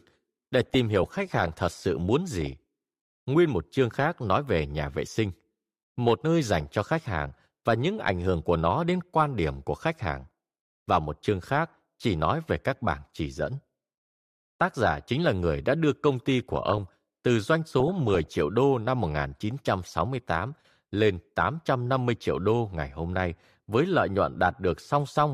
– để tìm hiểu khách hàng thật sự muốn gì. Nguyên một chương khác nói về nhà vệ sinh, một nơi dành cho khách hàng và những ảnh hưởng của nó đến quan điểm của khách hàng. Và một chương khác chỉ nói về các bảng chỉ dẫn. Tác giả chính là người đã đưa công ty của ông từ doanh số 10 triệu đô năm 1968 lên 850 triệu đô ngày hôm nay với lợi nhuận đạt được song song